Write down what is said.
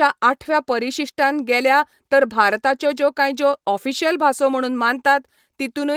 आठव्या परिशिश्टान गेल्या तर भारताच्यो ज्यो कांय ज्यो ओफिशयल भासो म्हणून मानतात तितुनय